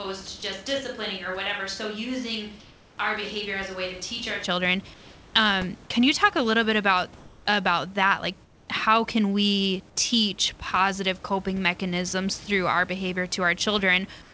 opposed to just disciplining or whatever. So using our behavior as a way to teach our children. Um, can you talk a little bit about about that? Like, how can we teach positive coping mechanisms through our behavior to our children,